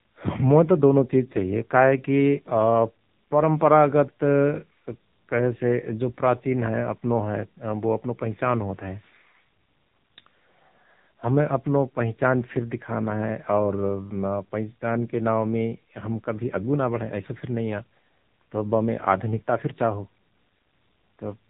मोयत दोनो चिझ चहिय काहे कि अ परम्परागत कहेसे जो प्राचिन हय अपनो हय वो अपनो पहिचान होत हय । हमय अपनो पहिचान फिर दिखान हय और पहिचानके नाओंमे हम कभि अग्गु ना बढयं ऐसो फिर नैया तओ बामे आधुनिकता फिर चाहो ।